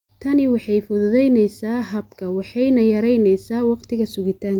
Tani waxay fududaynaysaa habka waxayna yaraynaysaa wakhtiga sugitaanka.